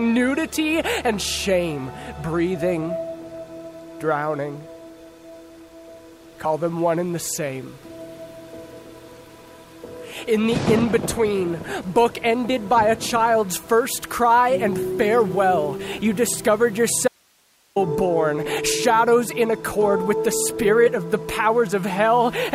nudity and shame, breathing, drowning. Call them one and the same. In the in between, book ended by a child's first cry and farewell, you discovered yourselves stillborn, shadows in accord with the spirit of the powers of hell,